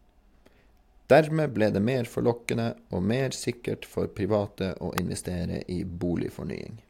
Dermed ble det mer forlokkende og mer sikkert for private å investere i boligfornying.